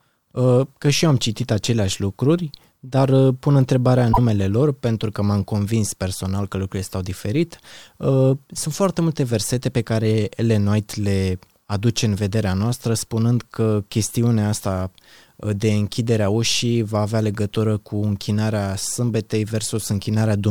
Uh, că și eu am citit aceleași lucruri, dar uh, pun întrebarea în numele lor pentru că m-am convins personal că lucrurile stau diferit. Uh, sunt foarte multe versete pe care Ellen White le aduce în vederea noastră spunând că chestiunea asta de închiderea ușii va avea legătură cu închinarea sâmbetei versus închinarea